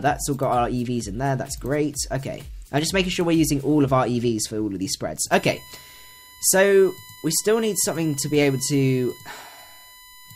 that's all got our EVs in there. That's great. Okay. I'm just making sure we're using all of our EVs for all of these spreads. Okay. So we still need something to be able to